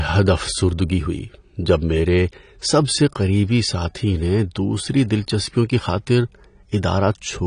حد افسردگی ہوئی جب میرے سب سے قریبی ساتھی نے دوسری دلچسپیوں کی خاطر ادارہ